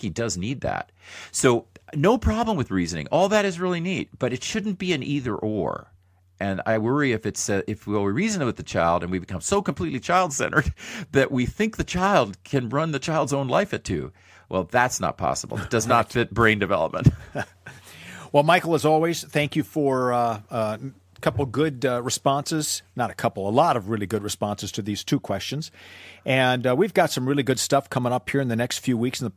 does need that so no problem with reasoning all that is really neat but it shouldn't be an either or and I worry if it's uh, if we reason with the child and we become so completely child centered that we think the child can run the child's own life at two. Well, that's not possible. It does not fit brain development. Well, Michael, as always, thank you for uh, a uh, couple good uh, responses. Not a couple, a lot of really good responses to these two questions. And uh, we've got some really good stuff coming up here in the next few weeks in the